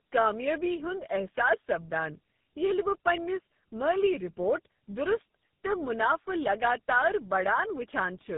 کامیابی ہُند احساس سپدان ییٚلہ بہٕ پننس مٲلی رپورٹ درُست تہٕ منافہٕ لگاتار بڑان وچھان چھُس۔